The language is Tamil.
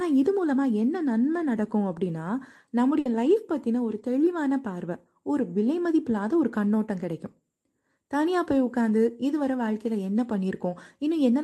ஆனால் இது மூலமாக என்ன நன்மை நடக்கும் அப்படின்னா நம்முடைய லைஃப் பற்றின ஒரு தெளிவான பார்வை ஒரு விலை மதிப்பில்லாத ஒரு கண்ணோட்டம் கிடைக்கும் தனியாக போய் உட்காந்து இதுவரை வாழ்க்கையில் என்ன பண்ணியிருக்கோம் இன்னும்